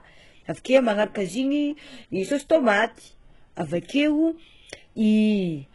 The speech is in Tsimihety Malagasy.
avakeo magnaraka zigny saosy tômaty avakeo,